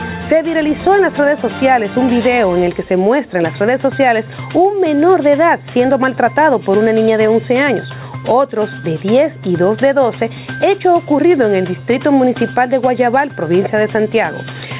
se viralizó en las redes sociales un video en el que se muestra en las redes sociales un menor de edad siendo maltratado por una niña de 11 años otros de 10 y dos de 12, hecho ocurrido en el Distrito Municipal de Guayabal, provincia de Santiago.